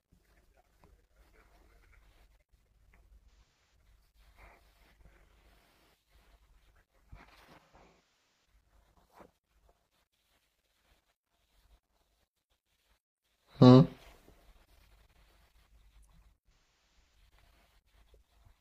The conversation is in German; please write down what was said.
Hm,